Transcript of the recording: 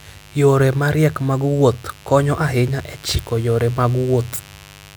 Yore mariek mag wuoth konyo ahinya e chiko yore mag wuoth.